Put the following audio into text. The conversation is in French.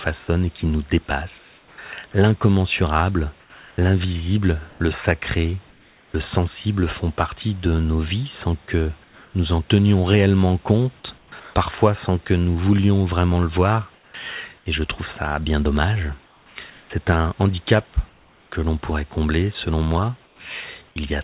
façonnent et qui nous dépassent. L'incommensurable, l'invisible, le sacré, le sensible font partie de nos vies sans que nous en tenions réellement compte, parfois sans que nous voulions vraiment le voir, et je trouve ça bien dommage. C'est un handicap que l'on pourrait combler, selon moi. Il y a